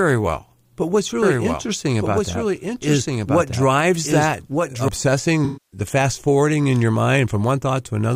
very well. But what's really interesting about that is what drives that obsessing, the fast forwarding in your mind from one thought to another